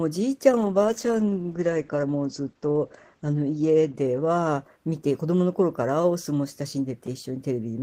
おじいちゃんおばあちゃんぐらいからもうずっと、あの家では見て、子供の頃からお相撲親しんでて一緒にテレビで